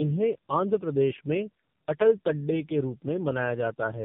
इन्हें आंध्र प्रदेश में अटल तड्डे के रूप में मनाया जाता